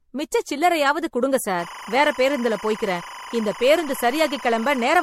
மிச்ச சில்லறையவாது கொடுங்க சார். வேற பேருந்துல போய்க்கிறேன். இந்த பேருந்து சரியாகி கிளம்ப